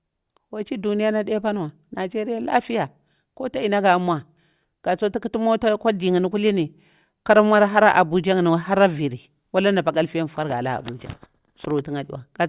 wachi duyani adiyan wa nigeria lafiya kuta inaga gah nmwah. Ga tsuti kati motah akwa di ngani kullin kara nmur har abuja ngaw hara viri walah napal kalti nfur gah lah abuja surwutincha adiwa. Ga